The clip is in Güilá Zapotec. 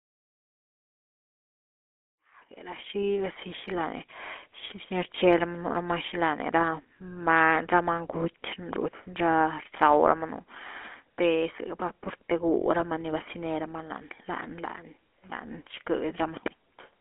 ra rab ndag’e ra gyag’e ra xiga zi xilá nixini rchel nú rama xilá ni rha many guty ra raw ra’ma nú, per zë va purte gú rama ni vasienérama ni lan lañ zquëdy ra’ma.